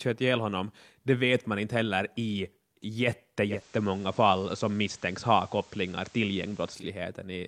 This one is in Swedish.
sköt ihjäl honom. Det vet man inte heller i jätte, jättemånga fall som misstänks ha kopplingar till gängbrottsligheten i,